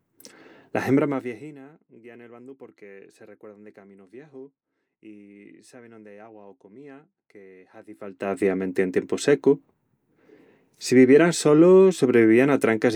Las hembras más viejinas guían el bandu porque se recuerdan de caminus viejus i sabin ondi ai agua o comía, que hazi falta aziamenti en tiempus secus. Si vivieran solus, sobrevivían a trancas